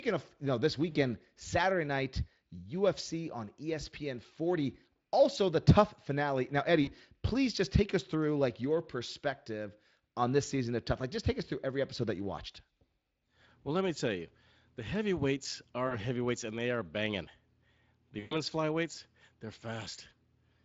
of, you know, this weekend, Saturday night, UFC on ESPN 40. Also, the TUF finale. Now, Eddie, please just take us through like your perspective on this season of TUF. Like, just take us through every episode that you watched. Well, let me tell you, the heavyweights are heavyweights, and they are banging. The women's flyweights, they're fast.